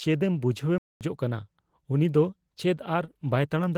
ᱪᱮᱫᱮᱢ ᱵᱩᱡᱷᱦᱟᱹᱣᱮᱢ ᱠᱟᱱᱟ ? ᱩᱱᱤ ᱫᱚ ᱪᱮᱫ ᱟᱨ ᱵᱟᱭ ᱛᱟᱲᱟᱢ